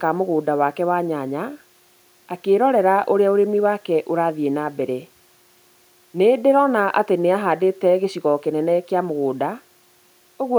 ka mũgũnda wake wa nyanya akĩĩrorera ũrĩa ũrĩmi wake ũrathiĩ na mbere. Nĩ ndĩrona atĩ nĩ ahandĩte gĩcigo kĩnene kĩa mũgũnda, ũguo